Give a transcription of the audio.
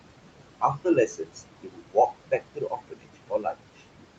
after lessons he would walk back to the orphanage for lunch